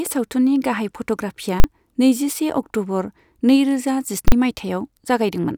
सावथुननि गाहाय फट'ग्राफीया नैजिसे अक्ट'बर नैरोजा जिस्नि मायथाइयाव जागायदोंमोन।